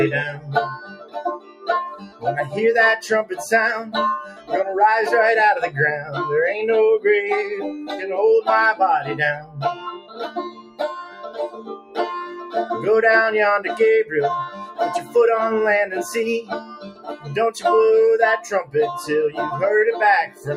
down. When I hear that trumpet sound, I'm gonna rise right out of the ground. There ain't no grave can hold my body down. Go down yonder, Gabriel, put your foot on land and sea. Don't you blow that trumpet till you've heard it back from